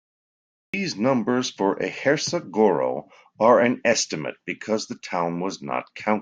These numbers for Ejersa Goro are an estimate, because the town was not counted.